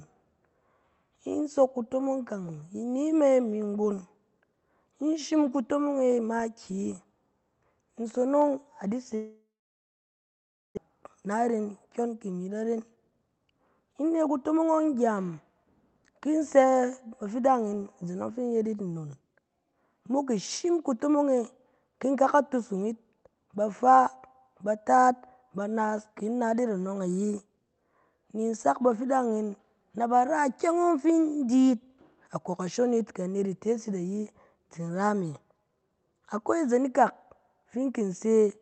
in sok kutomong nan neme imi nggon, in shim kutomong e makiyi, in sonong a di se na ren kyɔn ti imi da ren. In ne kutomong e gyem, ki in sɛ bafidan in izen ɔng fi in se yit nnon. Mok ishim kutomong e, ki in ka ka tusung yit, na bafa, bataat, banaas, ki in nat yit anɔng ayi, ni in sak bafidan in na ba ra ikyɛng fi i di yit akok ashon yit kɛ anet itees yit ayi tsin ra me. Akwi izen ikak, fin in ki se